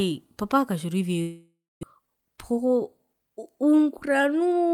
papa wa katjorive po uu ungura nuu